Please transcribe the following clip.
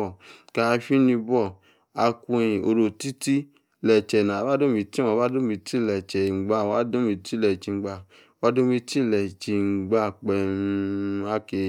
Aka fi ni bou, leche na ba dome